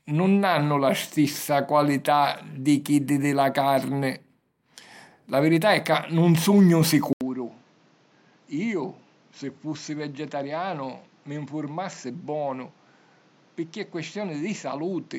nun hannu la stissa qualità di chiddi di la carni. La virità è ca nun sugnu sicuru. Iu, si fussi vegetarianu, mi nfurmassi bonu, picchì è questioni di saluti.